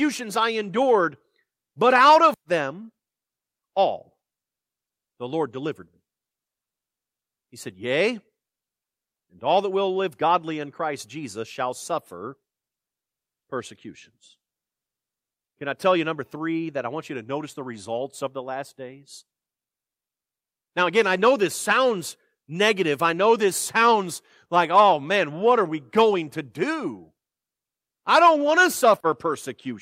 I endured, but out of them all the Lord delivered me. He said, Yea, and all that will live godly in Christ Jesus shall suffer persecutions. Can I tell you, number three, that I want you to notice the results of the last days? Now, again, I know this sounds negative. I know this sounds like, oh man, what are we going to do? I don't want to suffer persecution.